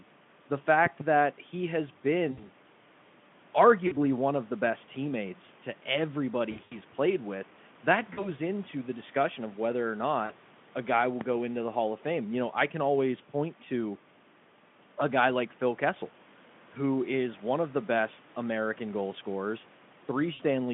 The fact that he has been arguably one of the best teammates to everybody he's played with, that goes into the discussion of whether or not a guy will go into the Hall of Fame. You know, I can always point to a guy like Phil Kessel, who is one of the best American goal scorers, three Stanley